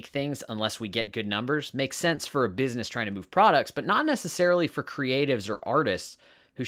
things unless we get good numbers makes sense for a business trying to move products, but not necessarily for creatives or artists who